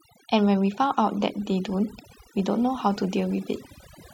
and when we found out that they don't we don't know how to deal with it